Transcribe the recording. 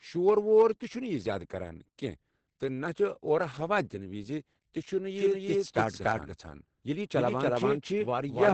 شور وور تہِ چھنہٕ یہِ زیٛادٕ کران کٮ۪نٛہہ تہ نہ اور ہوا دِنہٕ وِزِ تہِ چھ نہٕ یہِ تِژہ سٹارٹ کران۔ ییٚلہِ یہِ چلاوان چھِ واریاہ